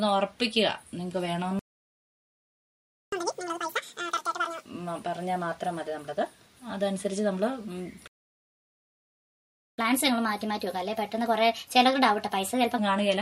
ഉറപ്പിക്കുക നിങ്ങൾക്ക് വേണമെന്നുണ്ടെങ്കിൽ നിങ്ങളത് പൈസ കറക്റ്റായിട്ട് പറഞ്ഞ പറഞ്ഞാൽ മാത്രം മതി നമ്മളത് അതനുസരിച്ച് നമ്മൾ പ്ലാൻസ് ഞങ്ങൾ മാറ്റി മാറ്റി വെക്കുക അല്ലെങ്കിൽ പെട്ടെന്ന് കുറേ ചിലവർ ഡൗട്ട് പൈസ ചിലപ്പം കാണുകയില്ല